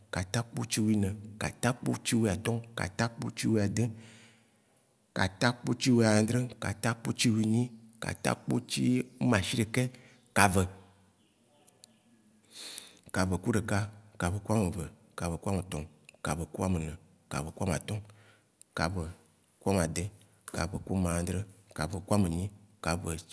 katã kpo tsi wine, katã kpo tsi wi atɔ̃, katã kpo tsi wi ãdrẽ, katã kpo tsi wi nyi, katã kpo tsi wi ŋmashiɖeke, kave. Kave ku ɖeka, kave ku ameve, kave ku ame tɔ, kaveku ame ne, kaveku amatɔ̃, kaveku amadẽ, kaveku ŋmadrẽ, kaveku amenyi, kaveku